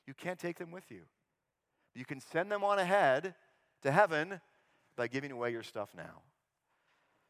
You can't take them with you. You can send them on ahead to heaven by giving away your stuff now.